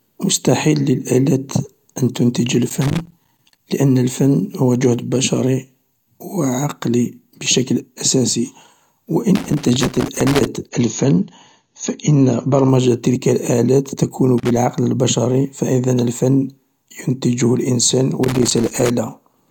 مستحيل للآلات ان تنتج الفن لان الفن هو جهد بشري وعقلية بشكل أساسي، و ان انتجت الآلات الفن فان برمجة تلك الآلات تكون بالعقل البشري، فاذن الفن ينتجه الانسان وليس الآلة.